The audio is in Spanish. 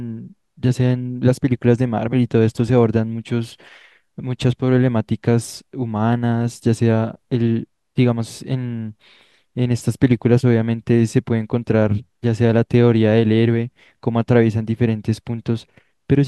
ya sea en las películas de Marvel y todo esto se abordan muchos muchas problemáticas humanas, ya sea el, digamos, en en estas películas obviamente se puede encontrar ya sea la teoría del héroe, cómo atraviesan diferentes puntos, pero